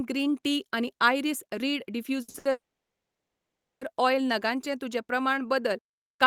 green tea आनी iris reed diffuser oil नगांचें तुजें प्रमाण बदल